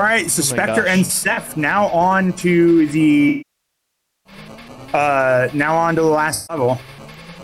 right. So oh Spectre and Sef now on to the. Uh, now on to the last level.